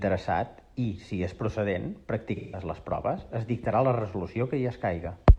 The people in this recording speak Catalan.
l'interessat i, si és procedent, practicades les proves, es dictarà la resolució que hi escaiga.